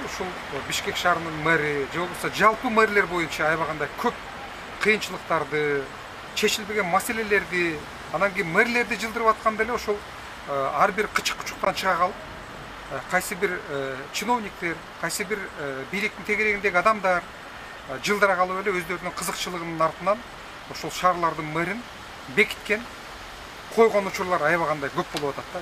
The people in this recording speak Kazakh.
ушул бишкек шаарынын мэри же болбосо жалпы мэрлер боюнча аябагандай көп кыйынчылыктарды чечилбеген маселелерди анан кийин мэрлерди жылдырып атканда эле ошол ар бир кычык кучуктан чыга калып кайсы бир чиновниктер кайсы бир бийликтин тегерегиндеги адамдар жылдыра калып эле өздөрүнүн кызыкчылыгынын артынан ошол шаарлардын мэрин бекиткен койгон учурлар аябагандай көп болуп атат да